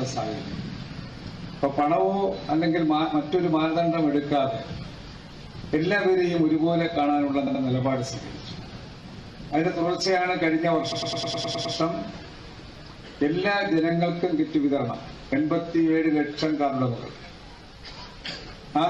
സാഹചര്യം അപ്പൊ പണവോ അല്ലെങ്കിൽ മറ്റൊരു മാനദണ്ഡം എടുക്കാതെ എല്ലാവരെയും ഒരുപോലെ കാണാനുള്ള നിലപാട് സ്വീകരിച്ചു അതിന്റെ തുടർച്ചയാണ് കഴിഞ്ഞ വർഷം എല്ലാ ജനങ്ങൾക്കും കിറ്റ് വിതരണം എൺപത്തിയേഴ് ലക്ഷം കാർഡുകൾ ആ